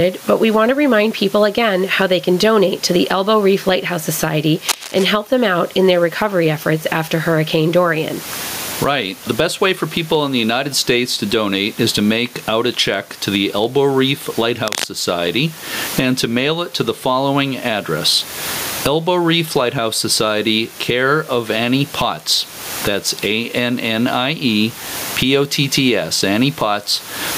but we want to remind people again how they can donate to the Elbow Reef Lighthouse Society and help them out in their recovery efforts after Hurricane Dorian. Right. The best way for people in the United States to donate is to make out a check to the Elbow Reef Lighthouse Society and to mail it to the following address Elbow Reef Lighthouse Society, care of Annie Potts. That's A N N I E P O T T S, Annie Potts.